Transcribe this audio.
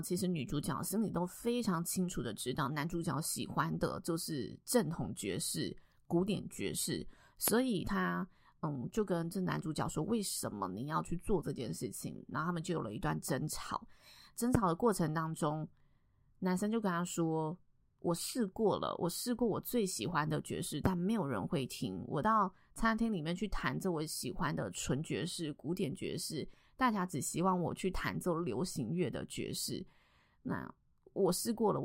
其实女主角心里都非常清楚的知道，男主角喜欢的就是正统爵士。古典爵士，所以他嗯就跟这男主角说：“为什么你要去做这件事情？”然后他们就有了一段争吵。争吵的过程当中，男生就跟他说：“我试过了，我试过我最喜欢的爵士，但没有人会听。我到餐厅里面去弹这我喜欢的纯爵士、古典爵士，大家只希望我去弹奏流行乐的爵士。”那我试过了，